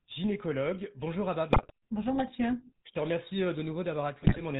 gynécologue. Bonjour Rabab. Bonjour Mathieu. Je te remercie euh, de nouveau d'avoir accepté mon